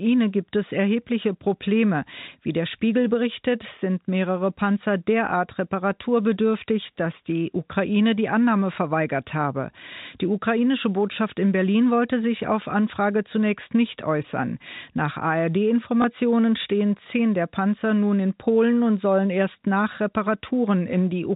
gibt es erhebliche Probleme. Wie der Spiegel berichtet, sind mehrere Panzer derart reparaturbedürftig, dass die Ukraine die Annahme verweigert habe. Die ukrainische Botschaft in Berlin wollte sich auf Anfrage zunächst nicht äußern. Nach ARD-Informationen stehen zehn der Panzer nun in Polen und sollen erst nach Reparaturen in die